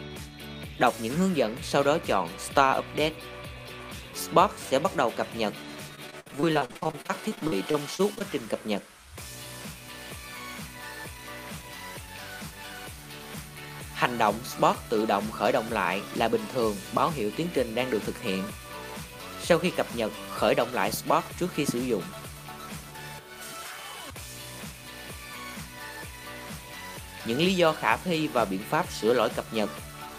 Đọc những hướng dẫn, sau đó chọn Start Update. Spot sẽ bắt đầu cập nhật. Vui lòng không tắt thiết bị trong suốt quá trình cập nhật. Hành động Spot tự động khởi động lại là bình thường, báo hiệu tiến trình đang được thực hiện. Sau khi cập nhật, khởi động lại Spot trước khi sử dụng. những lý do khả thi và biện pháp sửa lỗi cập nhật.